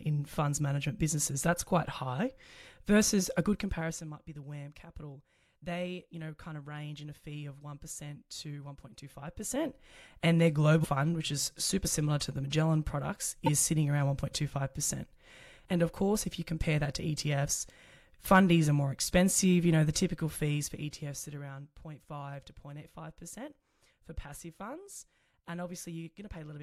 in funds management businesses, that's quite high versus a good comparison might be the WAM Capital. They, you know, kind of range in a fee of 1% to 1.25%. And their global fund, which is super similar to the Magellan products, is sitting around 1.25%. And of course, if you compare that to ETFs, fundies are more expensive. You know, the typical fees for ETFs sit around 0.5 to 0.85% for passive funds. And obviously, you're going to pay a little